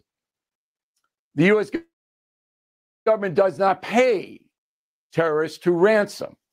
The US government does not pay terrorists to ransom.